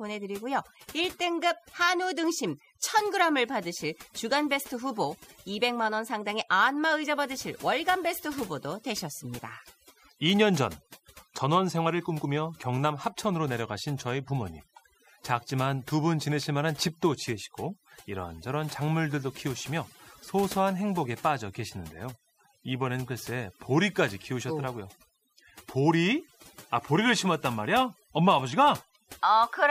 보내드리고요. 1등급 한우 등심 1000g을 받으실 주간 베스트 후보 200만 원 상당의 안마 의자 받으실 월간 베스트 후보도 되셨습니다. 2년 전 전원 생활을 꿈꾸며 경남 합천으로 내려가신 저희 부모님. 작지만 두 분 지내실 만한 집도 지으시고 이런저런 작물들도 키우시며 소소한 행복에 빠져 계시는데요. 이번엔 글쎄 보리까지 키우셨더라고요. 오. 보리? 아 보리를 심었단 말이야? 엄마 아버지가? 어, 그래.